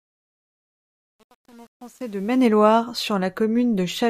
L'église est située dans le département français de Maine-et-Loire, sur la commune de